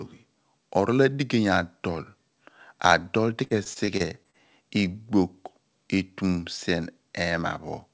ologhi orol adigey adol po adol di k'esigey igbogh etumom sien ehma pho